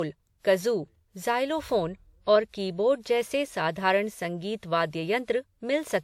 kazoo, xylophone और keyboard जैसे साधारण संगीत वाद्ययंत्र मिल